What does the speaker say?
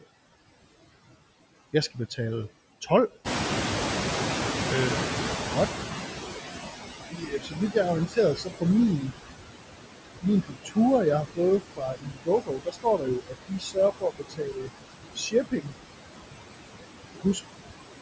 jeg skal betale 12. Øh, what? I, øh, så vidt jeg er orienteret, så på min, min faktura, jeg har fået fra Indiegogo, der står der jo, at de sørger for at betale shipping. Husk,